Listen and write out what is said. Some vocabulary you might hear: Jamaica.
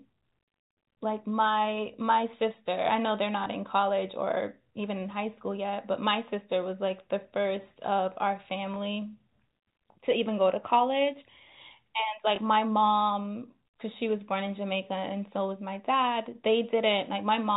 Like my my sister, I know they're not in college or even in high school yet, but my sister was like the first of our family to even go to college. And like my mom, because she was born in Jamaica and so was my dad, they didn't like my